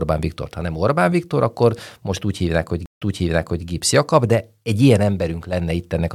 Orbán Viktor. Ha nem Orbán Viktor, akkor most úgy hívják hogy Gipsz Jakab, de egy ilyen emberünk lenne itt ennek